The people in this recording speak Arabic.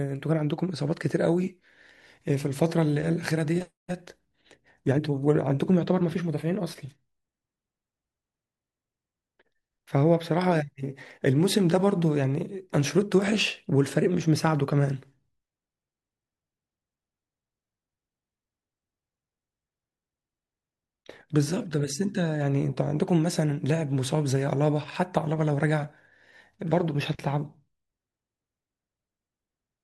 آه، انتوا كان عندكم اصابات كتير قوي آه، في الفتره اللي هي الاخيره ديت يعني انتوا عندكم يعتبر ما فيش مدافعين اصلا فهو بصراحه يعني الموسم ده برضو يعني انشيلوتي وحش والفريق مش مساعده كمان بالظبط بس انت يعني انتوا عندكم مثلا لاعب مصاب زي الابا حتى الابا لو رجع برضو مش هتلعبه